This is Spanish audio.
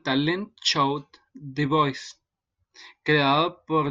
talent show The Voice creado por